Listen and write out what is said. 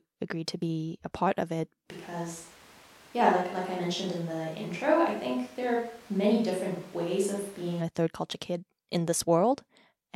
agreed to be a part of it because, yeah, like like I mentioned in the intro, I think there are many different ways of being a third culture kid in this world,